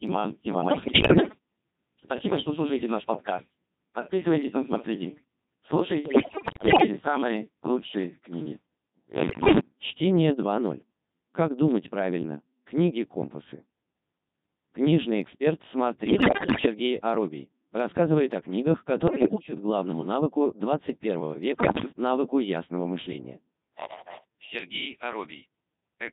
Иман Иванов и Федер. Спасибо, что слушаете наш подкаст. Подписывайтесь на Smart Reading. Слушайте и читайте самые лучшие книги. Чтение 2.0. Как думать правильно? Книги-компасы. Книжный эксперт Smart Reading Сергей Аробий рассказывает о книгах, которые учат главному навыку 21 века – навыку ясного мышления – Сергей Аробий.